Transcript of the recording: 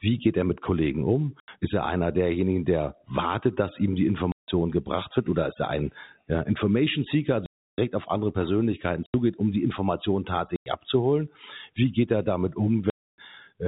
wie geht er mit Kollegen um? Ist er einer derjenigen, der wartet, dass ihm die Information gebracht wird oder ist er ein ja, Information Seeker, also direkt auf andere Persönlichkeiten zugeht, um die Information tatsächlich abzuholen? Wie geht er damit um,